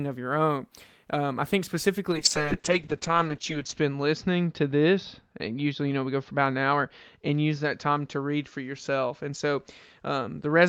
of your own um, I think specifically said take the time that you would spend listening to this, and usually, you know, we go for about an hour, and use that time to read for yourself. And so um, the